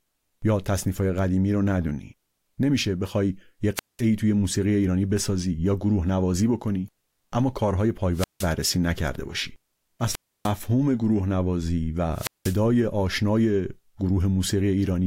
یا تصنیف های قدیمی رو ندونی نمیشه بخوای یه قطعه ای توی موسیقی ایرانی بسازی یا گروه نوازی بکنی اما کارهای پایور بررسی نکرده باشی اصلا مفهوم گروه نوازی و صدای آشنای گروه موسیقی ایرانی